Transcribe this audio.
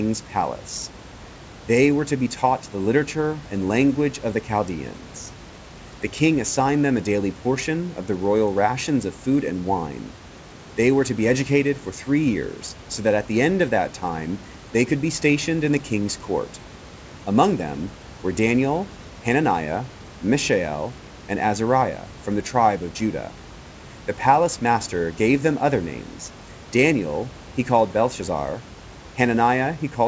king's palace. They were to be taught the literature and language of the Chaldeans. The king assigned them a daily portion of the royal rations of food and wine. They were to be educated for three years, so that at the end of that time they could be stationed in the king's court. Among them were Daniel, Hananiah, Mishael, and Azariah from the tribe of Judah the palace master gave them other names. Daniel he called Belshazzar, Hananiah he called